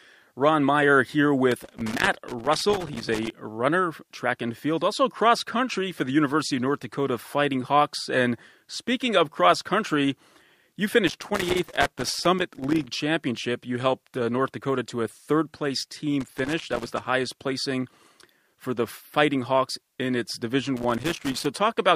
Ron Meyer here with Matt Russell. He's a runner, track and field, also cross country for the University of North Dakota Fighting Hawks. And speaking of cross country, you finished 28th at the Summit League Championship. You helped uh, North Dakota to a third place team finish. That was the highest placing for the Fighting Hawks in its Division 1 history. So talk about